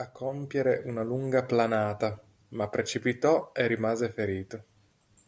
compiere una lunga planata, ma precipitò e rimase ferito.